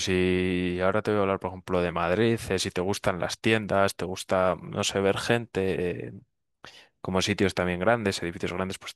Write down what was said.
si ahora te voy a hablar, por ejemplo, de Madrid, eh, si te gustan las tiendas, te gusta, no sé, ver gente, eh, como sitios también grandes, edificios grandes, pues